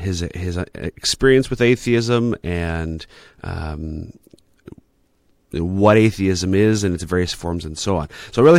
his his experience with atheism and um, what atheism is and its various forms and so on. So I really